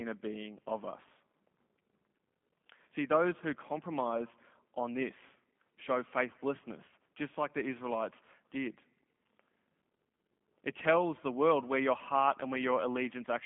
inner being of us. See, those who compromise on this show faithlessness, just like the Israelites did. It tells the world where your heart and where your allegiance actually